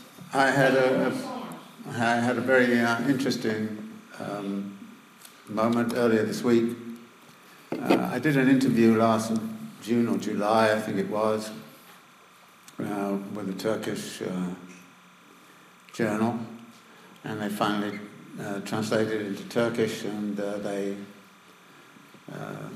I had a, a I had a very uh, interesting um, moment earlier this week. Uh, I did an interview last June or July, I think it was, uh, with a Turkish uh, journal, and they finally uh, translated it into Turkish, and uh, they